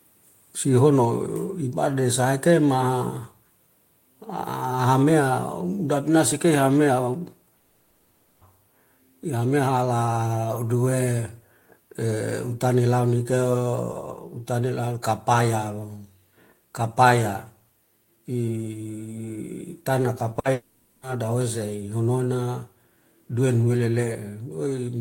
sihono ipai deshekema hamea dapinaike ahamea yamea hala udewe untani launike utanilau kapaya, kapaya itana kapaya dawese nonoina dewe nuwelele'e wei